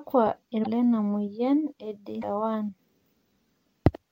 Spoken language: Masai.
kakua lena moyian e DICER1